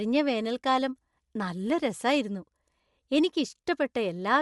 കഴിഞ്ഞ വേനൽക്കാലം നല്ല രസായിരുന്നു . എനിക്ക് ഇഷ്ടപ്പെട്ട എല്ലാ